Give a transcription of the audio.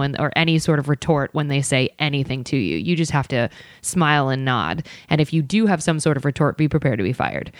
when, or any sort of retort when they say anything to you. You just have to smile and nod. And if you do have some sort of retort, be prepared to be fired.